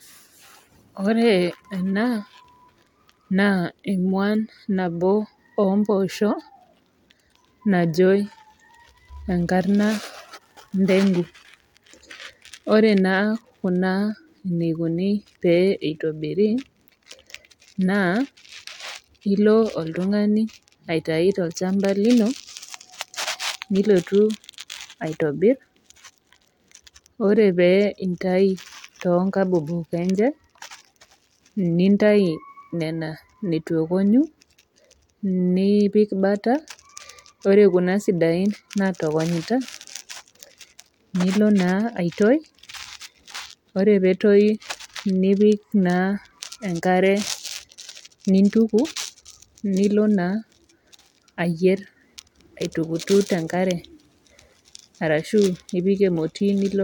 Ore ena naa emuan nabo ompoosho najoi enkarna ndengu ore naa kuna eneikoni pee eitobiri naa ilo oltung'ani aitai tolchamba lino nilotu aitobirr ore pee intai tonkabobok enche nintai nena netu ekonyu nipik butter ore kuna sidain natokonyita nilo naa aitoi ore petoi nipik naa enkare nintuku nilo naa ayierr aitukutu tenkare arashu nipik emoti nilo